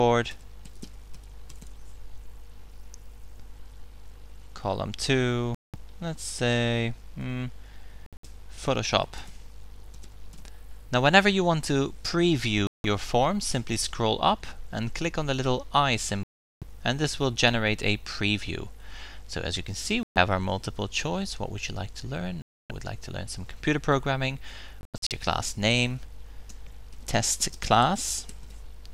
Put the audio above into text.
keyboard column 2, let's say mm, Photoshop. Now whenever you want to preview your form, simply scroll up and click on the little eye symbol and this will generate a preview. So as you can see, we have our multiple choice. What would you like to learn? would like to learn some computer programming. What's your class name? Test class.